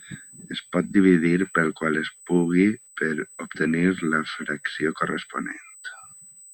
Es pot dividir pel qual es pugui per obtenir la fracció corresponent.